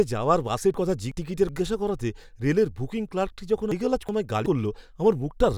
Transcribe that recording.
যাওয়ার বাসের টিকিটের কথা জিজ্ঞাসা করাতে রেলের বুকিং ক্লার্কটা যখন আমায় গালিগালাজ করল আমার মুখটা